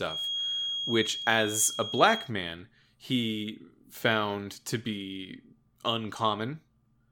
stuff, which as a black man he found to be uncommon